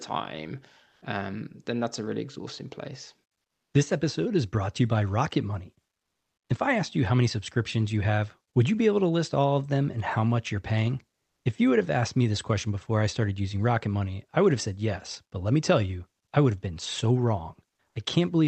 time, um, then that's a really exhausting place. This episode is brought to you by Rocket Money. If I asked you how many subscriptions you have, would you be able to list all of them and how much you're paying? If you would have asked me this question before I started using Rocket Money, I would have said yes. But let me tell you, I would have been so wrong. I can't believe